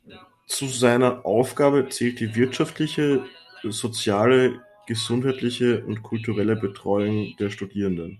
Zu seiner Aufgabe zählt die wirtschaftliche, soziale, gesundheitliche und kulturelle Betreuung der Studierenden.